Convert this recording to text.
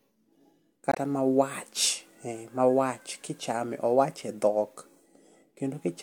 kata ma wach ma wach kichame owach e dhok. Kendo kichame